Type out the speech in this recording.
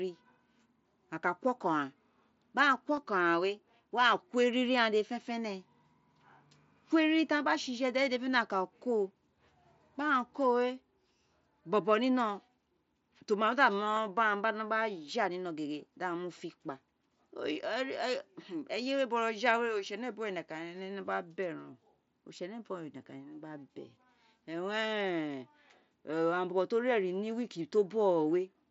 a ka kuri ọkọ ghan, gba ghan kuri oko ghan wé were aghan eriri ghan dede fẹnẹfẹnẹ ko eriri ti agba sé ijedẹ wé dédé fẹrẹfẹnẹ aghan ka ko, da aghan wé bobo niniron ti o ma da ro, ba ghan gba nogba ja nino gegé dioa mu fi kpa eyé wé bojoghawé ori tse nẹbuwẹ nọkan owun ẹnẹ nọ gba bẹ ren o, oritsẹnẹbuwẹ nọkan owun ẹnẹ no gba bẹ aghan bobo ti o ré eri ni week ti o bogho wé.